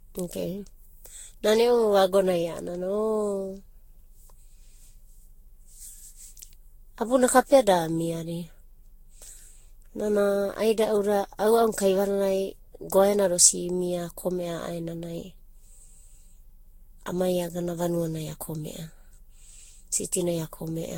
Okei nana e'u agonai a'anana o abuna kapea da amiadia. Nana aida'uda aua'una kaivananai goaena da osi imia akome'a a'aenanai. Amai agana vanuanai akome'a, sitinai a kome'a,